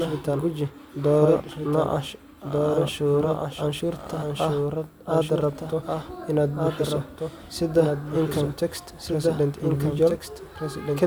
guji File Return" Dooro nooca canshuurta aad rabto inaad buuxiso sida Income Tax – Resident